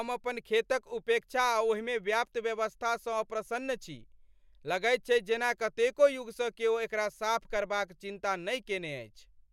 अपन खेत क उपेक्षा आ ओहिमे व्याप्त अव्यवस्था सँ अप्रसन्न छी। लगैत छैक जेना कतेको युग सँ क्यो एकरा साफ करबाक चिन्ता नहि केने अछि।